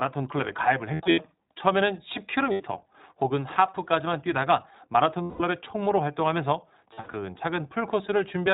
마라톤 클럽에 가입을 했고요. 처음에는 10km 혹은 하프까지만 뛰다가 마라톤 클럽의 총무로 활동하면서 차근차근 풀코스를 준비하게